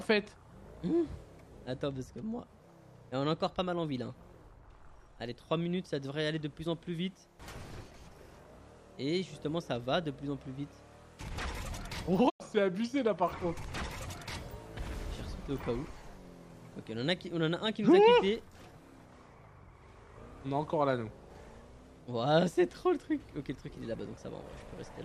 fait. Mmh. Attends, parce que moi. Et on a encore pas mal en ville. Hein. Allez, 3 minutes, ça devrait aller de plus en plus vite. Et justement, ça va de plus en plus vite. Oh, c'est abusé là par contre. J'ai ressauté au cas où. Ok, on en a, qui... on en a un qui nous a quitté. On est encore là, nous. Ouah, c'est trop le truc. Ok, le truc il est là-bas, donc ça va, je peux rester